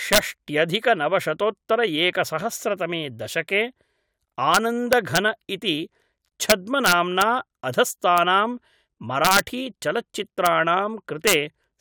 षष्ट्यधिकनवशतोत्तरएकसहस्रतमे दशके आनन्दघन इति छद्मनाम्ना अधस्तानां मराठीचलच्चित्राणां कृते